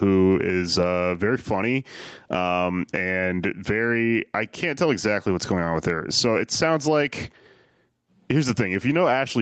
who is uh, very funny um, and very I can't tell exactly what's going on with her. So it sounds like here's the thing: if you know Ashley